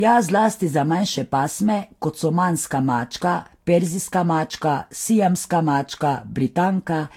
velja zlasti za manjše pasme, kot so manska mačka, perzijska mačka, siamska mačka, britanka,